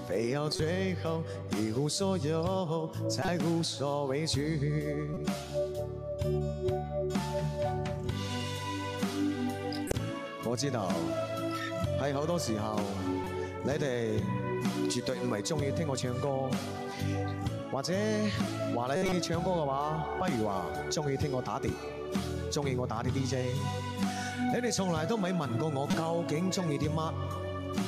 非要最后一无所有才无所畏惧。我知道，喺好多时候，你哋绝对唔系中意听我唱歌，或者话你听你唱歌嘅话，不如话中意听我打碟。中意我打的 DJ，你哋从来都未问过我究竟中意啲乜，